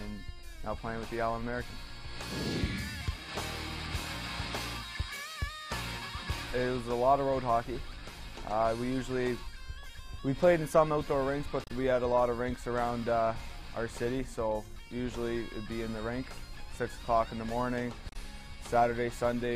and now playing with the Allen American. It was a lot of road hockey. Uh, we usually we played in some outdoor rinks, but we had a lot of rinks around uh, our city, so Usually it'd be in the rink, 6 o'clock in the morning, Saturday, Sunday